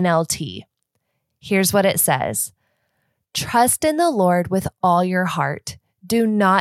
NLT. Here's what it says Trust in the Lord with all your heart. Do not